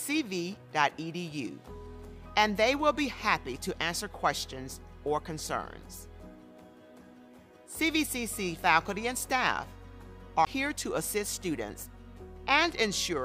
cv.edu, and they will be happy to answer questions or concerns. CVCC faculty and staff are here to assist students and ensure